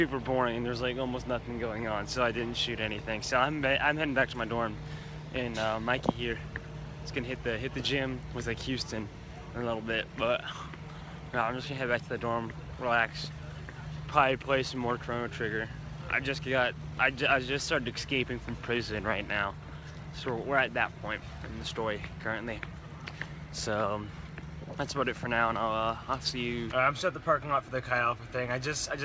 super boring, and there's like almost nothing going on, so I didn't shoot anything. So I'm I'm heading back to my dorm, and uh, Mikey here is gonna hit the hit the gym with like Houston a little bit, but no, I'm just gonna head back to the dorm, relax, probably play some more Chrono Trigger. I just got, I, just started escaping from prison right now. So we're at that point in the story currently. So that's about it for now, and I'll, uh, I'll see you. Right, uh, I'm still at the parking lot for the Chi Alpha thing. I just, I